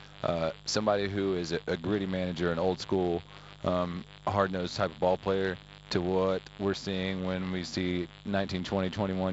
uh, somebody who is a, a, gritty manager, an old school, um, hard nosed type of ball player, to what we're seeing when we see 19, 20, 21